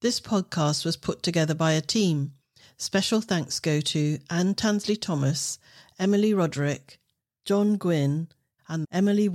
This podcast was put together by a team. Special thanks go to Anne Tansley Thomas, Emily Roderick, John Gwynn, and Emily